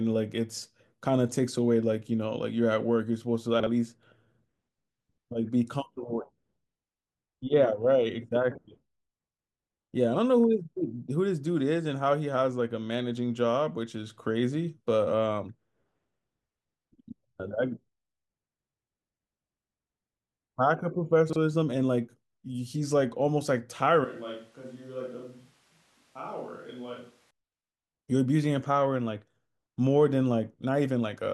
and like it's kind of takes away like, you know, like you're at work, you're supposed to at least like be comfortable Yeah, right, exactly. Yeah, I don't know who this, who this dude is and how he has like a managing job, which is crazy. But um, I, lack of professionalism and like he's like almost like tyrant, like because you're like a power and like you're abusing your power and like more than like not even like